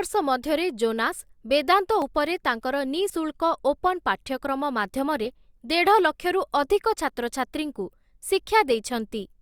ମଧ୍ୟରେ ଜୋନାସ୍, ବେଦାନ୍ତ ଉପରେ ତାଙ୍କର ନିଃଶୁଳ୍କ ଓପନ୍ ପାଠ୍ୟକ୍ରମ ମାଧ୍ୟମରେ ଦେଢ଼ଲକ୍ଷରୁ ଅଧିକ ଛାତ୍ରଛାତ୍ରୀଙ୍କୁ ଶିକ୍ଷା ଦେଇଛନ୍ତି ।